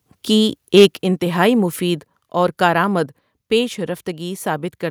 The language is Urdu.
کی ایک انتہائی مفید اور کارآمد پیش رفتگی ثابت کر